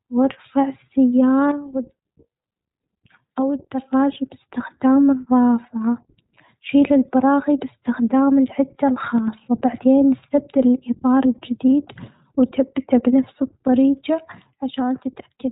وارفع السيارة أو الدراجة بإستخدام الرافعه. شيل البراغي بإستخدام العدة الخاصة. بعدين إستبدل الإطار الجديد وثبته بنفس الطريجة، عشان تتأكد